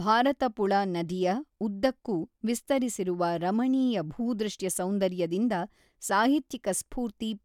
ಭಾರತಪುಳ ನದಿಯ ಉದ್ದಕ್ಕೂ ವಿಸ್ತರಿಸಿರುವ ರಮಣೀಯ ಭೂದೃಶ್ಯ ಸೌಂದರ್ಯದಿಂದ ಸಾಹಿತ್ಯಿಕ ಸ್ಫೂರ್ತಿ